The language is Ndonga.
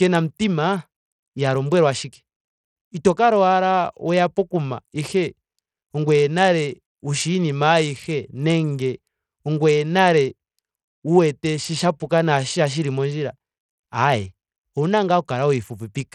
kena omutima. iha lombwelwa shike. Ito kala owala weya pokuma ihe ongoye nale wushi iinima ayihe. nenge ongoye nale wu wete shi sha puka naashi shaali mondjila. Aeey owuna ngaa oku kala wa ifupipika.